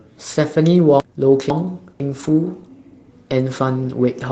Stephanie Wong Loy Keng Foo and Phan Wait